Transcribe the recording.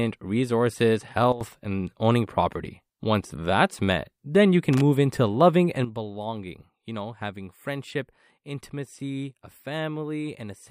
resources, health, and owning property. Once that's met, then you can move into loving and belonging, you know, having friendship, intimacy, a family, and a